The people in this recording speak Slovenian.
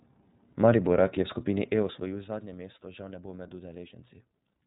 Maribora, ki je v skupini E osvojil zadnje mesto, žal ne bo med udeleženci ...